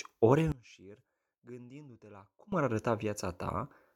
ore în șir gândindu-te la cum ar arăta viața ta